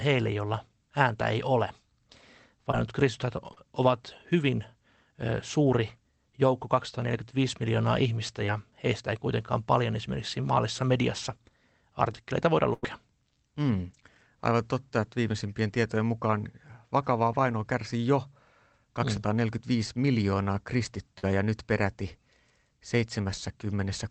heille, jolla ääntä ei ole. Vainot kristityt ovat hyvin ö, suuri – joukko 245 miljoonaa ihmistä ja heistä ei kuitenkaan paljon esimerkiksi maallisessa mediassa artikkeleita voida lukea. Mm. Aivan totta, että viimeisimpien tietojen mukaan vakavaa vainoa kärsii jo 245 mm. miljoonaa kristittyä ja nyt peräti 73